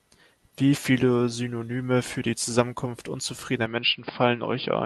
Wie viele Synonyme für die Zusammenkunft unzufriedener Menschen fallen euch ein?